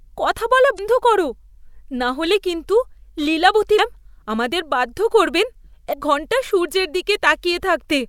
কথা বলা বন্ধ করো, নাহলে কিন্তু লীলাবতী ম্যাম আমাদের বাধ্য করবেন ঘন্টা সূর্যের দিকে তাকিয়ে থাকতে।